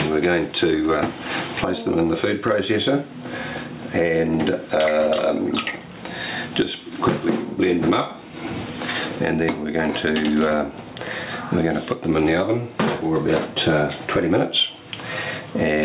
we're going to uh, place them in the food processor and um, just quickly blend them up and then we're going to uh, we're going to put them in the oven for about uh, 20 minutes